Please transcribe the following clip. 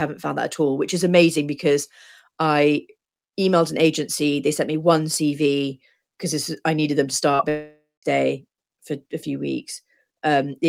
haven't found that at all, which is amazing because I emailed an agency. They sent me one CV because I needed them to start day for a few weeks. Um, they